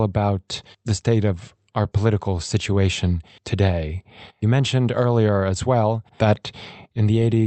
about the state of our political situation today. You mentioned earlier as well that in the 80s